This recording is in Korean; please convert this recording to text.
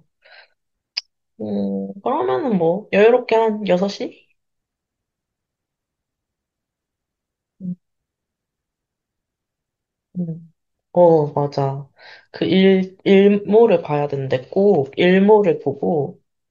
음, 그러면은 뭐, 여유롭게 한 6시? 음, 음. 어, 맞아. 그 일, 일몰을 봐야 되는데 꼭 일몰을 보고